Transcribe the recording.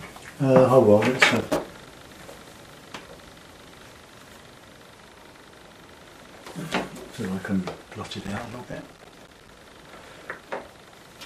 there Uh, hold on, let's so I can blot it out a little bit.